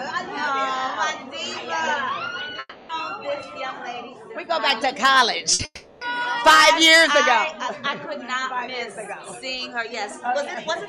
I know my diva. know this young lady. We go back to college five years ago. I, I, could not five miss seeing her. Yes, was it was it